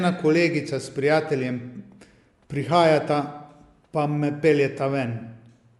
Ena kolegica s prijateljem prihajata, pa me peljeta ven.